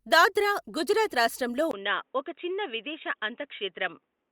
దాద్రా గుజరాత్ రాష్ట్రంలో ఉన్న ఒక చిన్న విదేశ అంతక్షేత్రం.